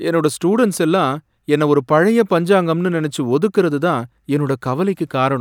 என்னோட ஸ்டூடண்ட்ஸ்லாம் என்ன ஒரு பழைய பஞ்சாங்கம்ன்னு நினைச்சு ஒதுக்கறது தான் என்னோட கவலைக்கு காரணம்.